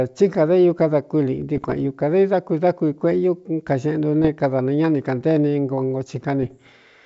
tsí kade iú káda kui liꞌntɨ kueꞌen u kāda i dá kui dá kui kueꞌeiú kañeꞌnu ú ne kada ne ñaꞌni kānténi ngongo csikán ne